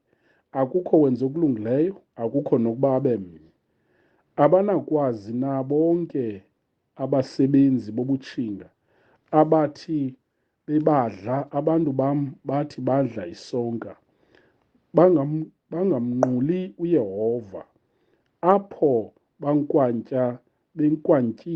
akukho wenza okulungileyo akukho nokuba abemnye abanakwazi na bonke abasebenzi bobutshinga abathi bebadla abantu bam bathi badla isonka bangamnquli uyehova apho bankwantya benkwantile